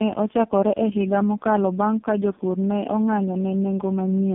ne ochakore e higa mokalo bang' ka jopur ne ong'anyo ne nengomanyien